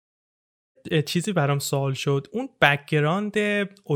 همین الان یه چیزی برام سوال شد اون بکگراند